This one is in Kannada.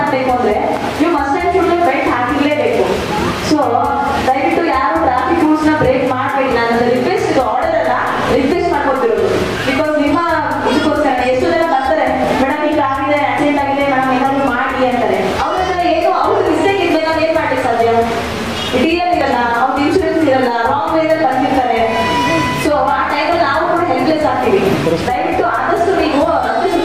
Gracias.